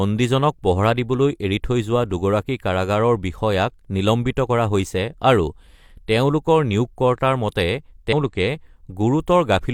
বন্দীজনক পহৰা দিবলৈ এৰি থৈ যোৱা দুগৰাকী কাৰাগাৰৰ বিষয়াক নিলম্বিত কৰা হৈছে আৰু তেওঁলোকৰ নিয়োগকৰ্তাৰ মতে তেওঁলোকে “গুৰুতৰ